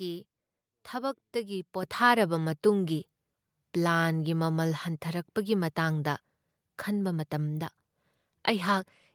ꯊꯕꯛꯇꯒꯤ ꯄꯣꯠꯊꯥꯔꯕ ꯃꯇꯨꯡꯒꯤ ꯄ꯭ꯂꯥꯟꯒꯤ ꯃꯃꯜ ꯍꯟꯊꯔꯛꯄꯒꯤ ꯃꯇꯥꯡꯗ ꯈꯟꯕ ꯃꯇꯝꯗ ꯑꯩꯍꯥꯛ